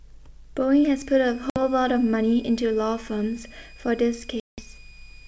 Boeing has put a whole lot of money into law firms for this case